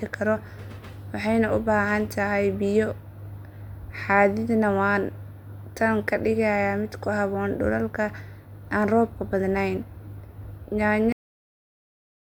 karo waxayna u baahan tahay biyo xadidan waana tan ka dhigaysa mid ku habboon dhulalka aan roobka badnayn. Yaanyadu